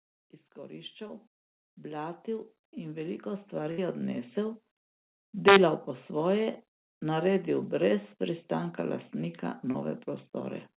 izkoriščal, blatil in veliko stvari odnesel, delal po svoje, naredil brez pristanka lastnika nove prostore...